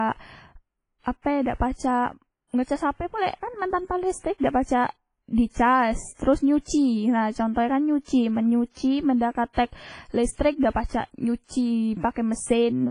e ape dak pacak ngecas hp pulek kan men tanpa listrik dak pacak dicas teros nyuci ha contohe kan nyuci men nyuci men dak katek lestrek dak pacak nyuci pake mesen